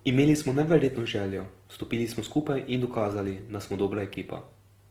Imeli smo neverjetno željo, stopili smo skupaj in dokazali, da smo dobra ekipa.